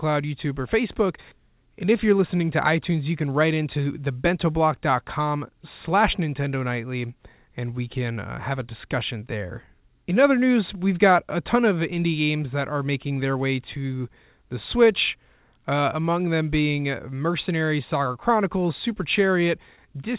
YouTube, or Facebook. And if you're listening to iTunes, you can write into thebentoblock.com slash Nintendo Nightly, and we can uh, have a discussion there. In other news, we've got a ton of indie games that are making their way to the Switch, uh, among them being Mercenary Saga Chronicles, Super Chariot, Disc